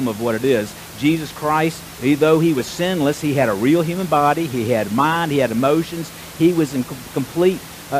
of what it is. Jesus Christ, though he was sinless, he had a real human body, he had mind, he had emotions, he was in complete uh,